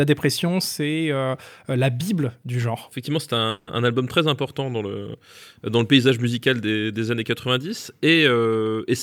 la dépression. C'est la Bible du genre. Effectivement, c'est un, album très important dans le, dans le paysage musical des, des années 90. Et, euh, et c'est